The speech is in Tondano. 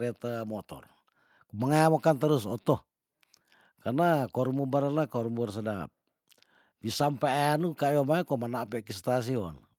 seret te motor kumengea mokan terus oto karna koru mo barela koru boru sedap wisam peeanu kayo mae komana pekis tasion